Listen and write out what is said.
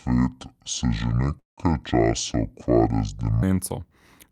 svet se že nekaj časa ukvarja z demenco,